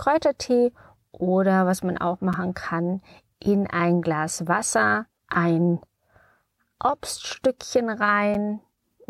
Kräutertee oder was man auch machen kann, in ein Glas Wasser ein Obststückchen rein.